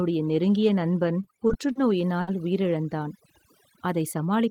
"என்னுடைய நெருங்கிய நண்பன் புற்றுநோயினால் உயிரிழந்தான். அதை சமாளிப்பது